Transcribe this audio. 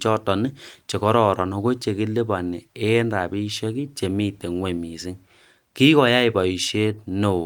korichoton chekororon akoichekilipani en rabisiek chemite ng'wuny miising'.kikoyai boisiet neo